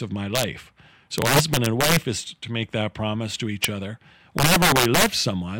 of my life. So, husband and wife is to make that promise to each other. Whenever we love someone,